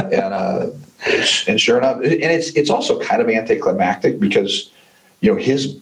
And uh, and sure enough, and it's it's also kind of anticlimactic because you know his